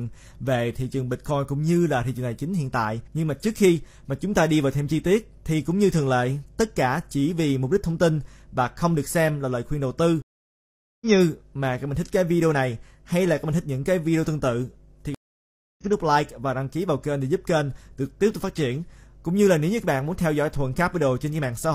về thị trường Bitcoin cũng như là thị trường tài chính hiện tại. Nhưng mà trước khi khi mà chúng ta đi vào thêm chi tiết thì cũng như thường lệ, tất cả chỉ vì mục đích thông tin và không được xem là lời khuyên đầu tư. như mà các bạn thích cái video này hay là các bạn thích những cái video tương tự thì các cái nút like và đăng ký vào kênh để giúp kênh được tiếp tục phát triển. Cũng như là nếu như các bạn muốn theo dõi Thuận Capital trên những mạng xã